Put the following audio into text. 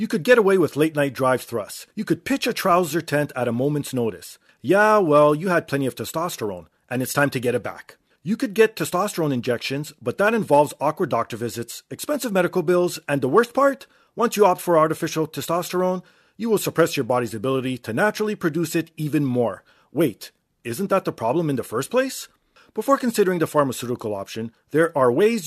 You could get away with late night drive thrusts. You could pitch a trouser tent at a moment's notice. Yeah, well, you had plenty of testosterone, and it's time to get it back. You could get testosterone injections, but that involves awkward doctor visits, expensive medical bills, and the worst part? Once you opt for artificial testosterone, you will suppress your body's ability to naturally produce it even more. Wait, isn't that the problem in the first place? Before considering the pharmaceutical option, there are ways